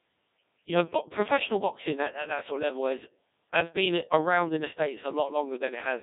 you know bo- professional boxing at, at, that sort of level has has been around in the states a lot longer than it has